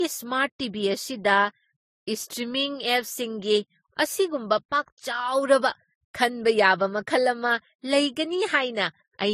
Smart T. V. ꯑꯁꯤꯗ streaming ꯑꯦꯞꯁꯤꯡꯒꯤ ꯑꯁꯤꯒꯨꯝꯕ ꯄꯥꯛ ꯆꯥꯎꯔꯕ ꯈꯟꯕ ꯌꯥꯕ ꯃꯈꯜ ꯑꯃ ꯂꯩꯒꯅꯤ ꯍꯥꯏꯅ ꯑꯩꯅ